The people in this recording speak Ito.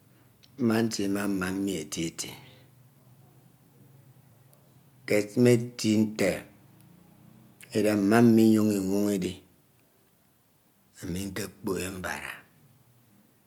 mma nsima mma mmi eti eti ke mmek nti nte edide mma mmi inyon inwon idi ami nkopok e mbara